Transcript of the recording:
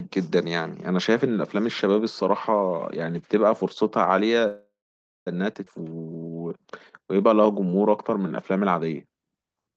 جدا يعني انا شايف ان الافلام الشبابي الصراحة يعني بتبقى فرصتها عالية انها تتشاف و... ويبقى لها جمهور اكتر من الافلام العادية